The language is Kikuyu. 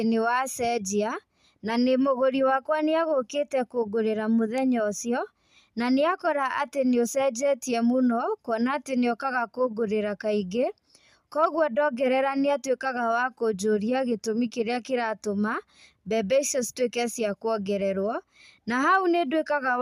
nĩwacenjia, na nĩ mũgũri wakwa nĩagũkĩte kũngũrĩra mũthenya ũcio, na nĩakora atĩ nĩũcenjetie mũno, kuona atĩ niokaga kũngũrĩra kaingĩ, koguo ndongerera nĩatuĩkaga wa kũnjũria gĩtũmi kĩrĩa kĩratũma, mbembe icio cituĩke cia kuongererwo, na hau nĩndũikĩga